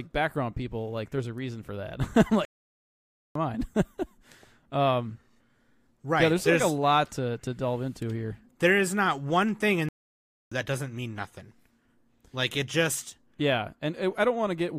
like background people, like there's a reason for that. I'm like, mind. um, right. Yeah, there's, there's like a lot to to delve into here. There is not one thing in that doesn't mean nothing. Like it just. Yeah, and it, I don't want to get